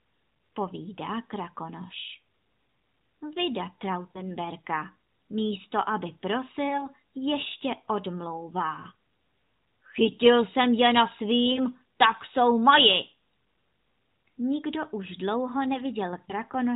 povídá krakonoš. Vyda Trautenberka, místo aby prosil, ještě odmlouvá. Chytil jsem je na svým, tak jsou moji. Nikdo už dlouho neviděl krakonoše